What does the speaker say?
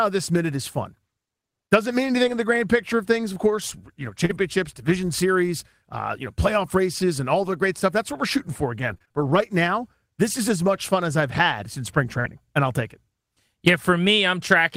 this minute is fun. Doesn't mean anything in the grand picture of things, of course. You know, championships, division series, uh, you know, playoff races, and all the great stuff. That's what we're shooting for again. But right now, this is as much fun as I've had since spring training, and I'll take it. Yeah, for me, I'm tracking